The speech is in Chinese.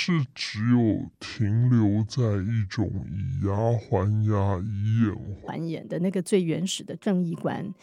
是只有停留在一种以牙还牙、以眼还眼的那个最原始的正义观。